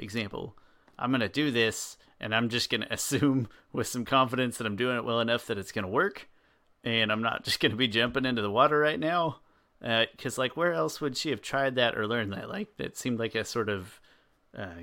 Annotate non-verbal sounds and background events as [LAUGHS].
example, I'm gonna do this and I'm just going [LAUGHS] to assume with some confidence that I'm doing it well enough that it's going to work. And I'm not [LAUGHS] just going to be jumping into the water right now. Because, uh, like, where else would she have tried that or learned that? Like, it seemed like a sort of uh,